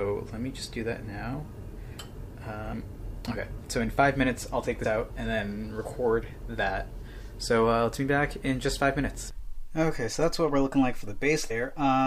let me just do that now. Um, okay. So in five minutes, I'll take this out and then record that. So uh, let's be back in just five minutes. Okay, so that's what we're looking like for the base layer.